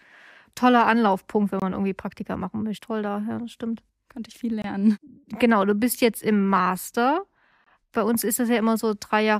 toller Anlaufpunkt, wenn man irgendwie Praktika machen möchte. Toll da, ja, stimmt. Könnte ich viel lernen. Genau, du bist jetzt im Master. Bei uns ist das ja immer so drei Jahre